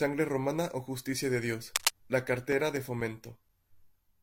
"Sangre romana o justicia de Dios", "La cartera de Fomento".